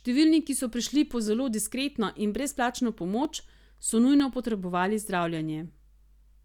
Številni, ki so prišli po zelo diskretno in brezplačno pomoč, so nujno potrebovali zdravljenje.